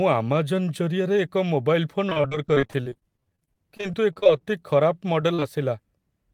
Amazon ଜରିଆରେ ଏକ mobile phone order କରିଥିଲି, କିନ୍ତୁ ଏକ ଅତି ଖରାପ ମଡେଲ ଆସିଲା,